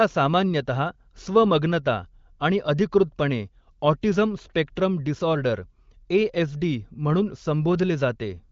सामान्यतहा स्वमग्नता आणि अधिकृतपणे ऑटिझम स्पेक्ट्रम डिसऑर्डर ए.एस.डी. म्हणून संबोधले जाते.